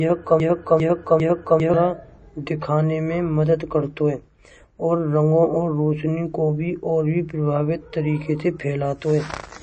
खुला दिखाने में मदद करते हैं। और रंग और रोशनी को भी और भी प्रभावित करते हैं। यह